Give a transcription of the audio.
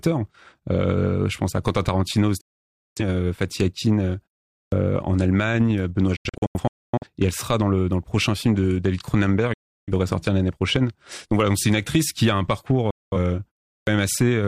Euh, je pense à Quentin Tarantino aux euh, Fatih Akin euh, euh, en Allemagne, Benoît Jacquot en France, et elle sera dans le dans le prochain film de David Cronenberg devrait sortir l'année prochaine. Donc voilà, donc c'est une actrice qui a un parcours même assez euh,